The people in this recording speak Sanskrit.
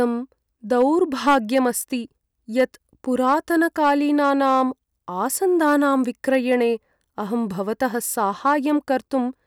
दौर्भाग्यम् अस्ति यत् पुरातनकालीनानां आसन्दानां विक्रयणे अहं भवतः साहाय्यं कर्तुं